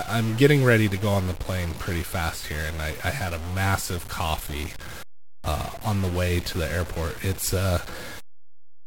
I'm getting ready to go on the plane pretty fast here and I, I had a massive coffee uh, on the way to the airport. It's uh